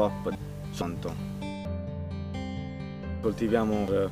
DOP sotto Bitonto. Coltiviamo eh,